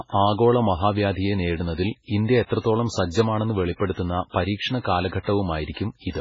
ആഗോള മഹാവ്യാധിയെ നേരിടുന്നതിൽ ഇന്ത്യ എത്രത്തോളം സജ്ജമാണെന്ന് വെളിപ്പെടുത്തുന്ന പരീക്ഷണ കാലഘട്ടവുമായിരിക്കും ഇത്.